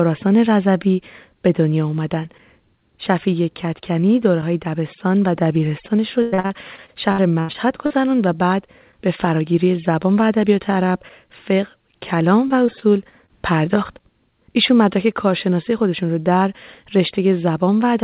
خراسان رضوی به دنیا آمدند. شفیع کتکنی های دبستان و دبیرستانش رو در شهر مشهد گذراند و بعد به فراگیری زبان و ادبیات عرب، فقه، کلام و اصول پرداخت. ایشون مدرک کارشناسی خودشون رو در رشته زبان و